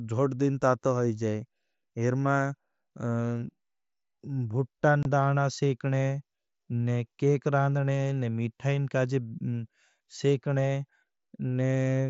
जड़ दिन तातो होई जाए। अरमा भूटान दाना सेखने ने केक रांधने ने मिठाइन काजे सेखने ने